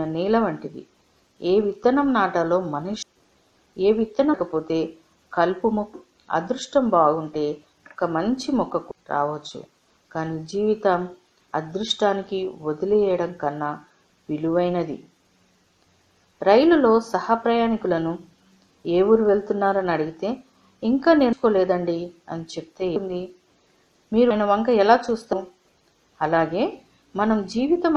నేల వంటిది ఏ విత్తనం నాటాలో మన ఏ విత్తనం నాటకపోతే కలుపు మొక్కలు అదృష్టం బాగుంటే ఒక మంచి మొక్క రావచ్చు కానీ జీవితం అదృష్టానికి వదిలేయడం కన్నా విలువైనది రైలులో సహప్రయాణికులను ఏ ఊరు వెళ్తున్నారని అడిగితే ఇంకా నిర్ణయించుకోలేదండి అని చెప్తే ఉంటుంది మీరు ఆయన వంక ఎలా చూస్తారు అలాగే మనం జీవితం